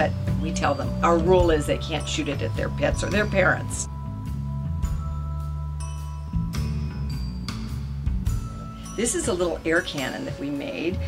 but we tell them our rule is they can't shoot it at their pets or their parents. This is a little air cannon that we made